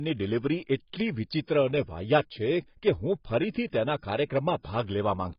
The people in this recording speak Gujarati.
ડિલિવરી એટલી વિચિત્ર અને વાહિયાત છે કે હું ફરીથી તેના કાર્યક્રમમાં ભાગ લેવા માંગતો